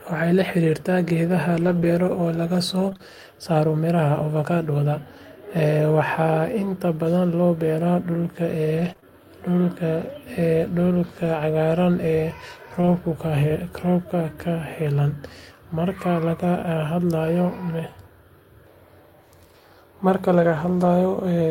laxariirta geedhaha labeero oo lagasoosaro miraha avocadodha. Waxaa inta badhan looberaa dulka cagaarana ee robka kahelaan. Marka lagahadlayo